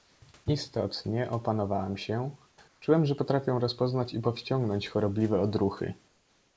"Istotnie opanowałem się, czułem, że potrafię rozpoznać i powściągnąć chorobliwe odruchy."